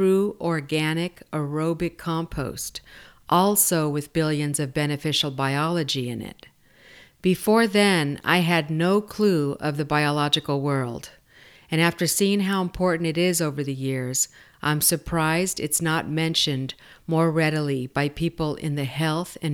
true organic aerobic compost, also with billions of beneficial biology in it. Before then, I had no clue of the biological world. And after seeing how important it is over the years, I'm surprised it's not mentioned more readily by people in the health and